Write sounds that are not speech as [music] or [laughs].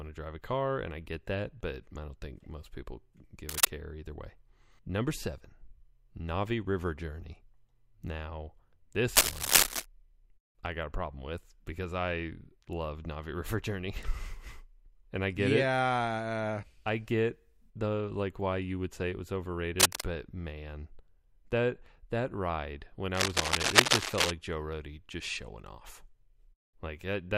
want to drive a car, and I get that, but I don't think most people give a care either way. Number seven, Navi River Journey. Now, this one I got a problem with because I love Navi [laughs] River Journey and I get yeah. it. Yeah, I get the like why you would say it was overrated, but man, that that ride when I was on it, it just felt like Joe Rohde just showing off. Like that,